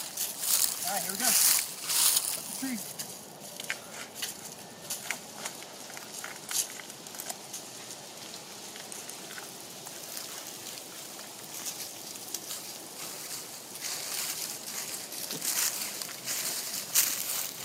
right, here we go. Up the tree.